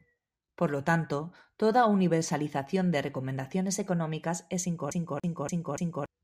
Por lo tanto, toda universalización de recomendaciones económicas es incorrecta.